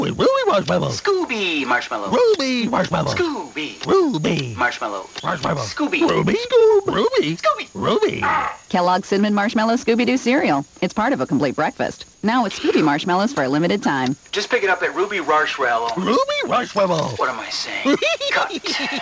Ruby Marshmallow. Scooby Marshmallow. Ruby Marshmallow. Scooby. Ruby. Marshmallow. Marshmallow. Scooby. Ruby. Scoob. Ruby. Scooby. Ruby. Kellogg's Cinnamon Marshmallow Scooby-Doo cereal. It's part of a complete breakfast. Now with Scooby Marshmallows for a limited time. Just pick it up at Ruby Marshmallow. Ruby Marshmallow. What am I saying? Cut.